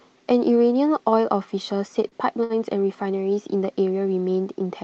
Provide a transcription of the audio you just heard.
an Iranian oil official said pipelines and refineries in the area remained intact